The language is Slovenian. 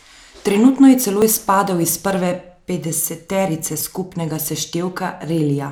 Trenutno je celo izpadel iz prve petdeseterice skupnega seštevka relija.